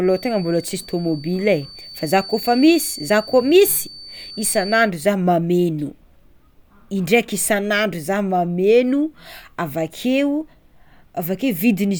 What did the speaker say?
makôha tegna mbola tsisy tôbily e, fa zah kôfa misy zah koa misy isan'andro zah mameno indraika isan'andro zah mameno avakeo avakeo vidin'izy